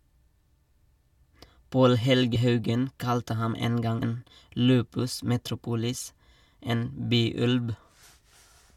Paal Helge Haugen kalte ham en gang en lupus metropolis, en byulv.